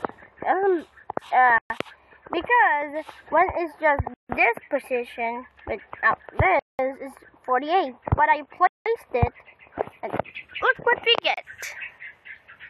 um, uh, because when it's just this position without uh, this, it's 48, but I placed it, and look what we get.